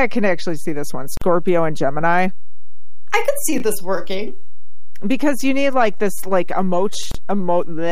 I can actually see this one Scorpio and Gemini. I could see this working because you need like this like emotion emo-